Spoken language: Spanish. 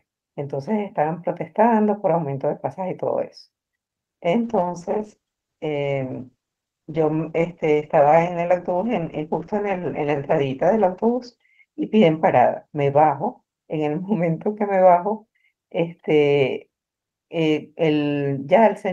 Entonces estaban protestando por aumento de pasajes y todo eso. Entonces, em, yo mm, este, estaba en el autobús, en, en- justo en, el, en la entradita del autobús, y piden parada. Me bajo, en el momento que me bajo, este, eh, el, ya el